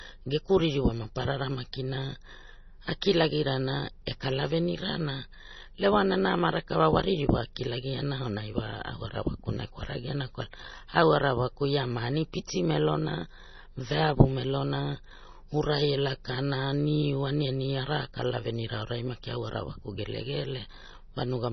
geku ririwa maparara makina akilagi rana e kalaveni ana lewana nama rakava wa ririwa a kilagiana aunai wa au arawakuna e kwara agiana kwalana au arawaku ia ma ani piti melona eavu melona arai e lakana niu aniani araa kalavenira aurai maki au arawaku gelgel vanuga